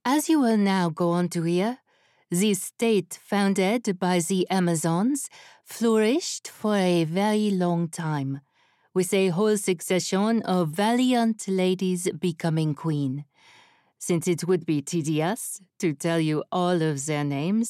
As you will now go on to hear, the state founded by the Amazons flourished for a very long time with a whole succession of valiant ladies becoming queen. Since it would be tedious to tell you all of their names,